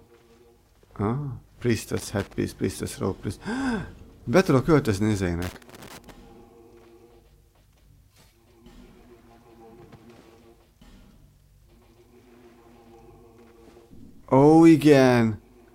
Ah, priestess headpiece, priestess rope, priestess... Be tudok öltözni izének. Ó, oh, igen!